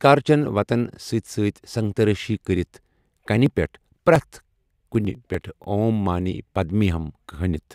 چین وتن سۭتۍ سۭتۍ سنگترٲشی كرِتھ كٕنہِ پٕیٹھ، پریتھ كُنہٕ پیٹھ چُھ 'اوم مانے پدمے ہم ' كھنِتھ ۔